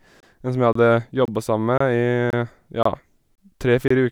En som jeg hadde jobba sammen med i, ja, tre fire